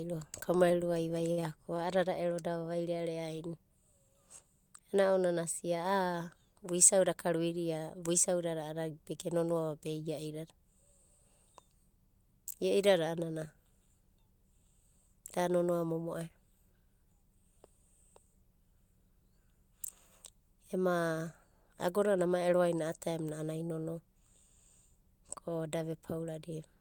va'iro kaumai rua ivaiaku a'adada ero da vavairearea ainida. Ana ounanai asia a'a vuisauda karuidia a'adada vuisaudada a'adada genonoa va be ia'idada. Ie'idada a'anana da nonoa momo'ai. ema agonana ama ero aina taem nai a'ana nonoa, ko da vepaura diba.